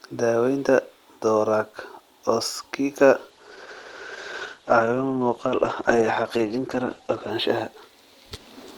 Daawaynta thoracoscika caawimo muuqaal ah ayaa xaqiijin kara ogaanshaha.